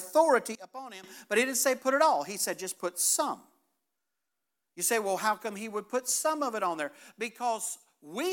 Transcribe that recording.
authority upon him. But he didn't say put it all, he said just put some. You say, well, how come he would put some of it on there? Because we